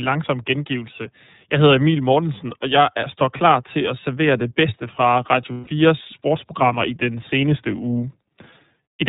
Langsom Gengivelse. Jeg hedder Emil Mortensen, og jeg er, står klar til at servere det bedste fra Radio 4's sportsprogrammer i den seneste uge. I